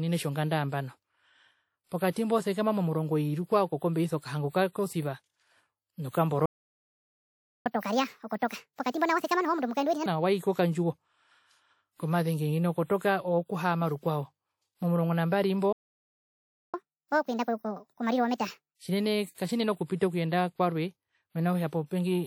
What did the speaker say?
tjonganda nambano. Pokati mbo osekama momurongo oi rukwao kokombeisa okahanga okakosiva nokamboroto okarya okotoka. Pokati mbo noho osekama oove omundu omukaendu werinana wai kokandjiwo komazenge ngeni okotoka ookuhaama rukwao, momurongo nambari mbo ookuyenda komariro wometaha. Tjinene, katjinene okupita okuyenda kwarwe, mena rokutja popengi